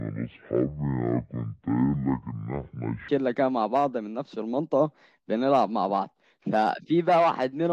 من اصحابي انا كنت قايل لك ان احنا شله كده مع بعض من نفس المنطقه بنلعب مع بعض ففي بقى واحد